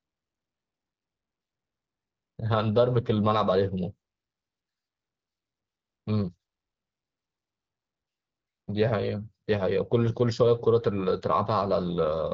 هندربك الملعب عليهم امم دي حقيقة دي حقيقة كل كل شوية الكرة تل- تلعبها على ال